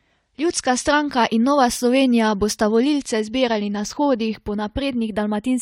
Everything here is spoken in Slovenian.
Ljudska stranka in Nova Slovenija bosta volilce zbirali na shodih po naprednih dalmatinskih